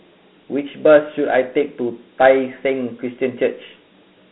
which bus should I take to Tai Seng Christian Church